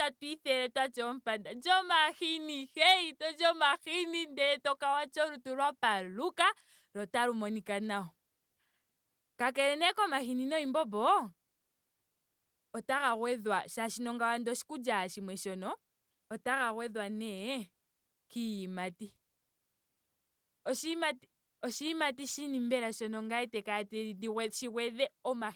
talu ithele twa tya oompanda. lya omahini. hey to li omahini eto kala watya olutu lwa paluka lwo talu monika nawa. Kakele nee komahini noshimbombo otaga gwedhwa. molwaashoka ngawo oshikulya ashike shimwe shono. otaga gwedhwa nee kiiyimati. oshiyimati oshiyimati shono mbela shono ngame ta kala te li -shi gwedhe